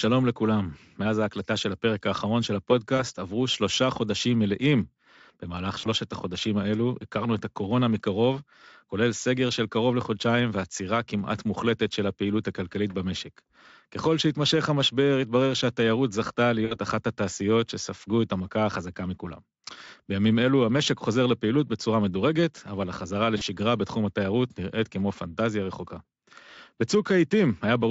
שלום לכולם. מאז ההקלטה של הפרק האחרון של הפודקאסט עברו שלושה חודשים מלאים. במהלך שלושת החודשים האלו הכרנו את הקורונה מקרוב, כולל סגר של קרוב לחודשיים ועצירה כמעט מוחלטת של הפעילות הכלכלית במשק. ככל שהתמשך המשבר, התברר שהתיירות זכתה להיות אחת התעשיות שספגו את המכה החזקה מכולם. בימים אלו המשק חוזר לפעילות בצורה מדורגת, אבל החזרה לשגרה בתחום התיירות נראית כמו פנטזיה רחוקה. בצוק העיתים היה ברור